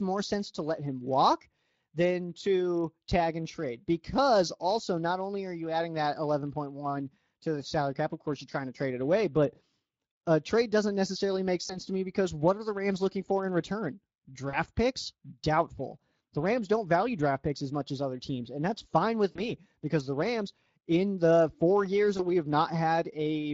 more sense to let him walk than to tag and trade because also not only are you adding that 11.1 to the salary cap, of course, you're trying to trade it away, but a trade doesn't necessarily make sense to me because what are the Rams looking for in return? Draft picks? Doubtful. The Rams don't value draft picks as much as other teams, and that's fine with me because the Rams in the four years that we have not had a